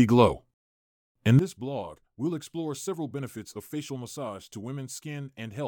glow. In this blog, we'll explore several benefits of facial massage to women's skin and